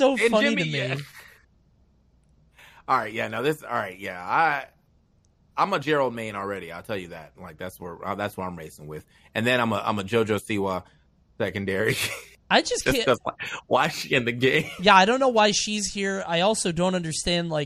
and funny Jimmy, to me. Yeah. All right, yeah, no, this. All right, yeah, I, I'm a Gerald Main already. I'll tell you that. Like that's where uh, that's where I'm racing with. And then I'm a I'm a JoJo Siwa secondary. I just can't. Like, why she in the game? Yeah, I don't know why she's here. I also don't understand like